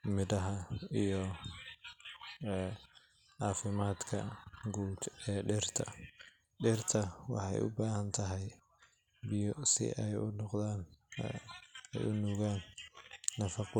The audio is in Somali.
midhaha iyo caafimaadka guud ee dhirta. Dhirta waxay u baahan tahay biyo si ay u nuugaan